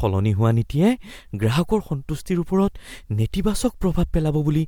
সলনি হোৱা নীতিয়ে গ্ৰাহকৰ সন্তুষ্টিৰ ওপৰত নেতিবাচক প্ৰভাৱ পেলাব বুলি